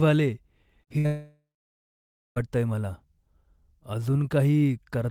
आले हे वाटतंय मला. अजून काही करता